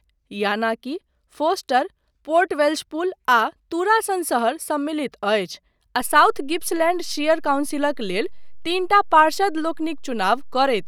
Yanakie, Foster, Port Welshpool आ Toora सन शहर सम्मिलित अछि आ साउथ गिप्सलैंड शियर काउंसिलक लेल तीनटा पार्षदलोकनिक चुनाव करैत